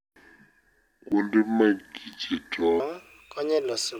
Kuonde ma kiche tong' konyo e loso